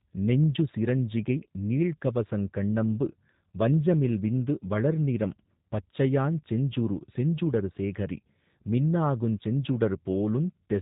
நெஞ்சு சிரஞ்சிகை நீள்கவசங் கண்ணம்பு வஞ்சமில் விந்து வளர்நிறம் பச்சையாஞ் செஞ்சுறு செஞ்சுடர் சேகரி மின்னாகுஞ் செஞ்சுடர் போலுந்